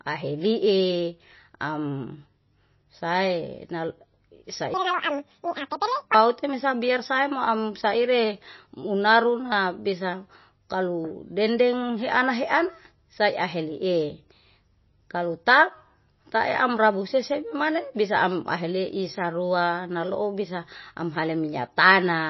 ahilii am sae na saire naloa am niakepenle waute mesabi biar saem ma amsa saire unaruna bisa kalu dendeng heana-heana sae hailihe. Kalu taem tai am rabu sesemane bisa am ahlele i sarua nalou bisa amhale minyak tanah,